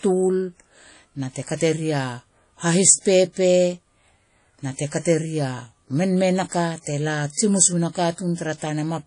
hitul. na te kate ria hahispepe na te kate ria menaka te la tsimus wana katun tra tana